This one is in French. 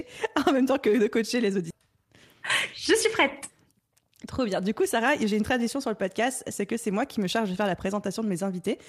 en même temps que de coacher les auditeurs. Je suis prête. Trop bien. Du coup, Sarah, j'ai une tradition sur le podcast, c'est que c'est moi qui me charge de faire la présentation de mes invités.